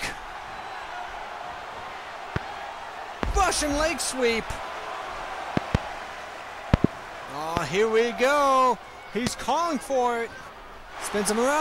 Russian leg sweep! Ah, here we go. He's calling for it. Spins him